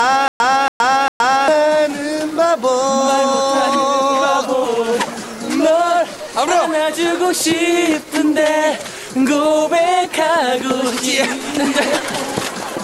못하는 바보 말 못하는 바보 널 안아주고 싶은데 고백하고 싶은데